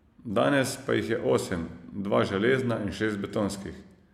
Danes pa jih je osem, dva železna in šest betonskih.